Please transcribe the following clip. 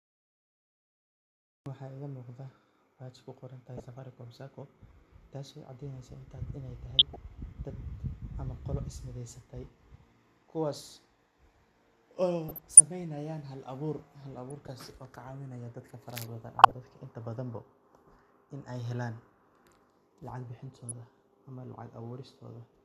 waa igamuqda baahal kuqorontahay safaricom sacco. Taso cadeneysa iney tahay dad ama qolo ismideysatay, kuwas oo sameynayan hal abur, hal aburkas oo kacawinayo dadka faraha badan ama dadka inta bada in ey helan lacag bicintoda ama lacag aburistoda